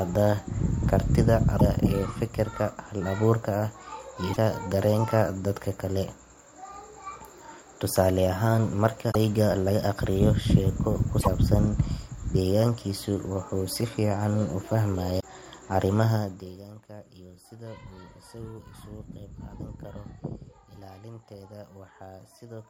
qaadaa kartida ardayga ee fekerka hal abuurka ah iyo fahamka dareenka dadka kale. Tusaale ahaan, marka ardayga laga akhriyo sheeko ku saabsan deegaankiisa, wuxuu si fiican u fahmayaa arrimaha deegaanka iyo sida uu isagu uga qeyb qaadan karo ilaalinteeda. Waxaa sidoo